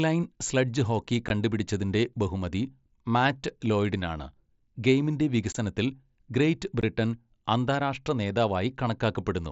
Inline sledge hockey കണ്ടുപിടിച്ചതിൻ്റെ ബഹുമതി Matt ലോയ്ഡിനാണ്, ഗെയിമിൻ്റെ വികസനത്തിൽ ഗ്രേറ്റ് ബ്രിട്ടൻ അന്താരാഷ്ട്ര നേതാവായി കണക്കാക്കപ്പെടുന്നു.